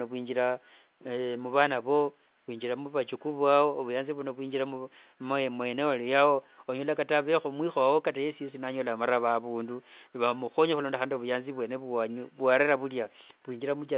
bwingira mubana voo, bwingira mbajukuu vao, vuyanzi vuno. Onyola kata mwiho wao kata yesi yesi nanyola maraba avundu nivamuhonya hulondohana nde buyanzi bwene vwa warera burya, bwingira mjamii